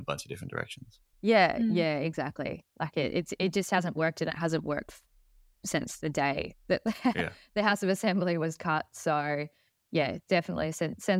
bunch of different directions. Yeah, mm. yeah, exactly. Like it, it's it just hasn't worked, and it hasn't worked since the day that the, yeah. the House of Assembly was cut. So, yeah, definitely a